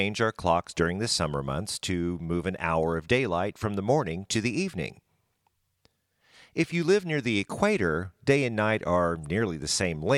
change our clocks during the summer months to move an hour of daylight from the morning to the evening. If you live near the equator, day and night are nearly the same